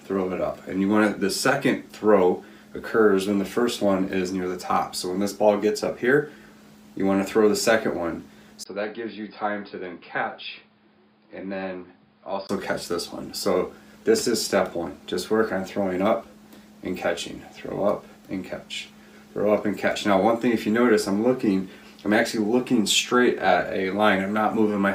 throw it up. And you want to, the second throw occurs when the first one is near the top. So when this ball gets up here, you want to throw the second one. So that gives you time to then catch and then also catch this one. So this is step one. Just work on throwing up and catching. Throw up and catch. Throw up and catch. Now one thing if you notice, I'm looking I'm actually looking straight at a line. I'm not moving my